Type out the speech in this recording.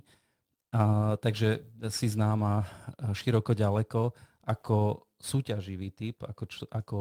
A, takže si známa široko ďaleko ako súťaživý typ, ako, č,